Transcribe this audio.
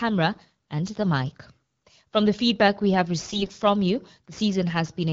camera and the mic. From the feedback we have received from you, the season has been a